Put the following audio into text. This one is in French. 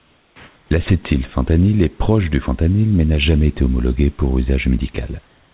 L'acétyl fentanyl est proche du fentanyl mais n'a jamais été homologué pour usage médical.